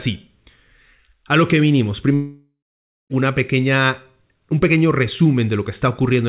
sí, a lo que vinimos. Primero una pequeña un pequeño resumen de lo que está ocurriendo